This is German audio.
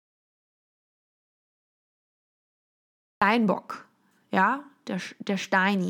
Schützen Steinbock, ja, der, der Steini.